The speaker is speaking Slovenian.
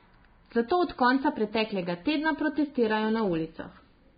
Zato od konca preteklega tedna protestirajo na ulicah.